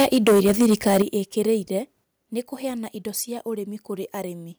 indo irĩa thirikari ĩkĩrĩire nĩ kũheana indo cia ũrĩmi kũrĩ arĩmi